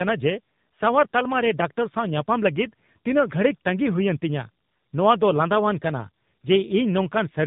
ᱠᱟᱱᱟ ᱡᱮ ᱥᱟᱣᱟᱨ ᱛᱟᱞᱢᱟ ᱨᱮ ᱰᱟᱠᱛᱟᱨ ᱥᱟᱣ ᱧᱟᱯᱟᱢ ᱞᱟᱹᱜᱤᱫ ᱛᱤᱱᱟᱹᱜ ᱜᱷᱟᱹᱲᱤᱡ ᱛᱟᱸᱜᱤ ᱦᱩᱭᱮᱱ ᱛᱤᱧᱟᱹ ! "ᱱᱚᱶᱟ ᱫᱚ ᱞᱟᱸᱫᱟᱣᱟᱱ ᱠᱟᱱᱟ ᱡᱮ ᱤᱧ ᱱᱚᱝᱠᱟᱱ